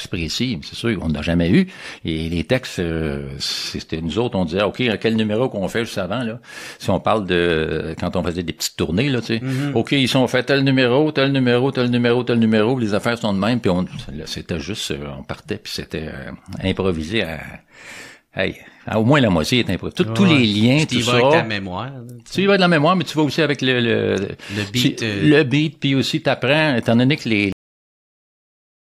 précis, c'est sûr qu'on a jamais eu. Et les textes, euh, c'était nous autres, on disait, OK, quel numéro qu'on fait juste avant, là? Si on parle de, quand on faisait des petites tournées, là, tu mm-hmm. OK, ils sont fait tel numéro, tel numéro, tel numéro, tel numéro, les affaires sont de même, puis on, c'était juste, euh, on partait, puis c'était euh, improvisé à Hey, hein, au moins la moitié est imprévue. » tous les liens, tu y vas avec mémoire. Tu vas de la mémoire, mais tu vas aussi avec le... Le, beat. Euh. Le beat, puis aussi, tu apprends, étant donné que les,